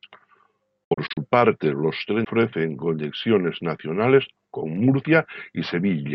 Por su parte los trenes ofrecen conexiones nacionales con Murcia y Sevilla.